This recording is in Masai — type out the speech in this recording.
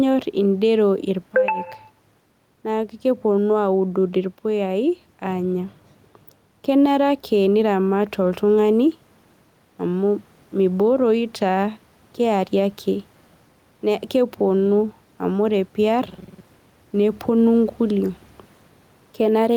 indero irpaek neaku keponu aaud irpuyai neaku kenare ake niramat oltungani amu mibooroyi taa keponu amu ore piar neponu nkulie, kenare